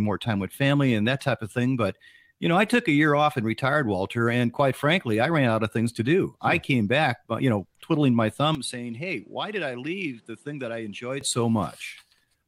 more time with family and that type of thing. But, you know, I took a year off and retired, Walter. And quite frankly, I ran out of things to do. Yeah. I came back, uh, you know, twiddling my thumbs saying, hey, why did I leave the thing that I enjoyed so much?